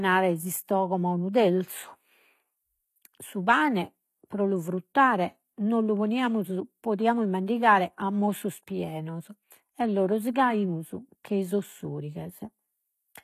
pienare s'istogomo a unu terzu. Su pane, pro lu fruttare, non lu podiamus mandigare a mossos pienos, e lu chei sos sorighes.